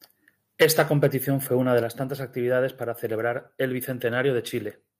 Esta competición fue una de las tantas actividades para celebrar el Bicentenario de Chile.